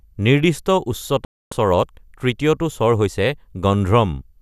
নিৰ্দিষ্ট উচ্চতাৰ স্বৰত তৃতীয়টো স্বৰ হৈছে গন্ধ্ৰম।